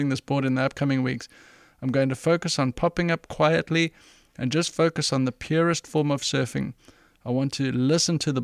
this board in the upcoming weeks. I'm going to focus on popping up quietly and just focus on the purest form of surfing. I want to listen to the